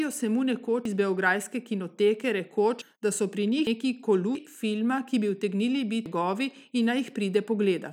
se mu nekoč iz beograjske kinoteke, rekoč, da so pri njih neki koluti filma, ki bi utegnili biti njegovi in naj jih pride pogledat.